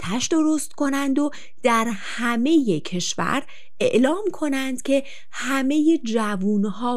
آتش درست کنند و در همه کشور اعلام کنند که همه جوونها